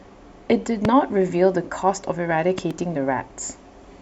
IT did not reveal the cost of eradicating the rats